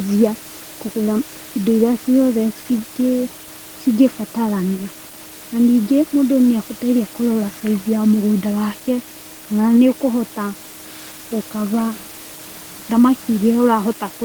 kũgũra indo iria ciothe cingĩ cingĩbatarania, na ningĩ mũndũ nĩ abataire kũrora size ya mũgũnda wake, kana nĩũkũhota gũkaba thamaki iria ũrahota